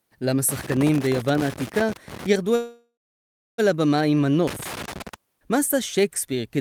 למה שחקנים ביוון העתיקה ירדו אל הבמה עם מנוף? מה עשה שייקספיר